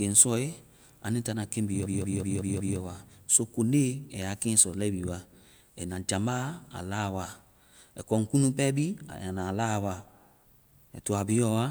keŋ sɔe, a nui tana keŋ bi yɔ wa. so kone, ai ya keŋ sɔ lɛi bi wa. Ai na jamba a la wa. Ai kuŋ kuŋdu pɛ bi, ai na a la wa. A to a bi yɔ wa